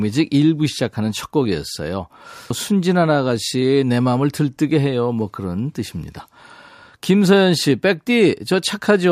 백뮤직 1부 시작하는 첫 곡이었어요. 순진한 아가씨내 마음을 들뜨게 해요. 뭐 그런 뜻입니다. 김서연 씨, 백디, 저 착하죠.